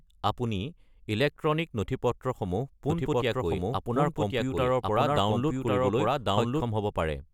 আপুনি ইলেক্ট্ৰনিক নথিপত্ৰসমূহ পোনপটীয়াকৈ আপোনাৰ কম্পিউটাৰৰ পৰা ডাউনলোড কৰিবলৈ সক্ষম হ'ব পাৰে।